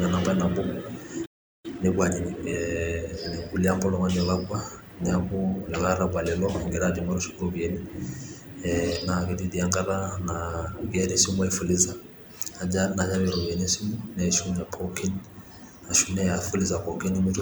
enambai nabo nepuo ajing' kulie amba oltungani leeking'a ,neeku likae arabal ilo egira ajo matushuku iropiyiani netii angata naa keeta esimwai fuliza najo apik iropiyiani esimu neishunye pooki ashu neya fuliza pooki nimitoki